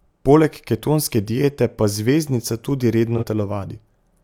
Poleg ketonske diete pa zvezdnica tudi redno telovadi.